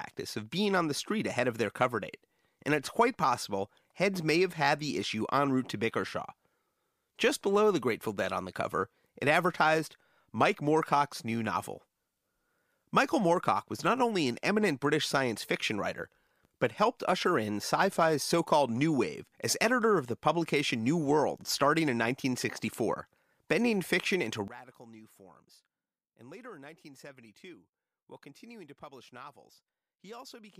practice of being on the street ahead of their cover date and it's quite possible heads may have had the issue en route to Bickershaw. Just below the Grateful Dead on the cover, it advertised Mike Moorcock's new novel. Michael Moorcock was not only an eminent British science fiction writer, but helped usher in sci fi's so called New Wave as editor of the publication New Worlds starting in 1964, bending fiction into radical new forms. And later in 1972, while continuing to publish novels, he also became